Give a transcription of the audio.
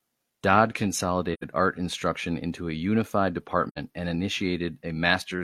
Dodd consolidated art instruction into a unified department and initiated a master's